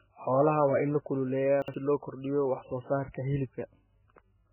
Xoolaha waa in la kululeeyaa si loo kordhiyo wax soo saarka hilibka.